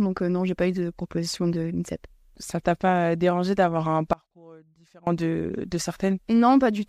Donc, non, euh, non, j'ai pas eu de proposition de l'INSEP. Ça t'a pas dérangé d'avoir un de, de certaines Non, pas du